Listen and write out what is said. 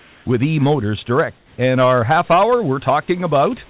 with E Motors Direct. And our half hour, we're talking about